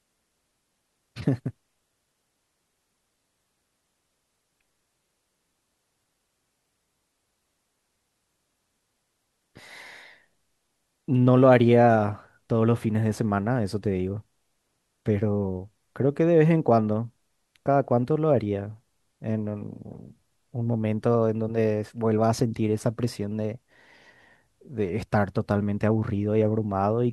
No lo haría todos los fines de semana, eso te digo, pero creo que de vez en cuando, cada cuánto lo haría, en un, un momento en donde s- vuelva a sentir esa presión de, de estar totalmente aburrido y abrumado y